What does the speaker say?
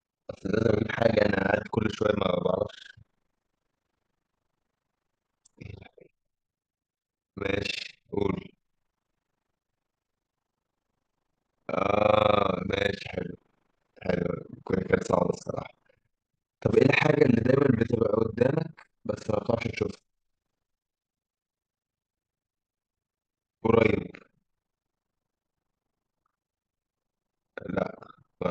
اصل لازم اجيب حاجة انا قاعد كل شوية ما بعرفش إيه ده؟ ماشي قول اه ماشي حلو حلو كل- كانت صعبة الصراحة طب ايه الحاجة اللي دايما بتبقى قدامك بس ما بتعرفش تشوفها قريب لا